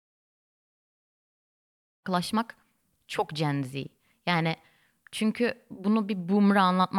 verilen şeylerle açıklamak ve buna yaklaşmak çok Gen Yani çünkü bunu bir boomer'a anlatman